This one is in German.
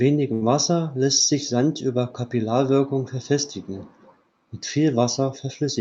wenig Wasser lässt sich Sand über Kapillarwirkung verfestigen, mit viel Wasser verflüssigen.